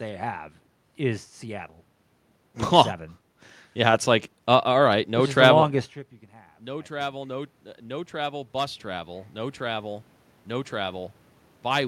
they have is Seattle. Huh. Seven. Yeah, it's like uh, all right, no travel. longest trip you can have. No I travel, think. no no travel, bus travel, no travel, no travel, bye